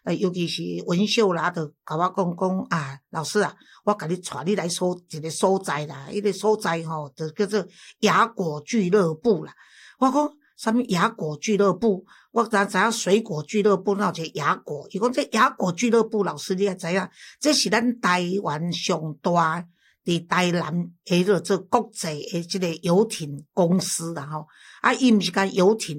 呃，尤其是文秀啦，都甲我讲讲啊，老师啊，我甲你带你来所一个所在啦，迄个所在吼，就叫做雅果俱乐部啦。我讲。什么雅果俱乐部？我知知影水果俱乐部，然后一个雅果。伊讲这雅果俱乐部，老师你也知影，这是咱台湾上大的台南，哎，叫做国际的这个游艇公司，然后啊，伊毋是讲游艇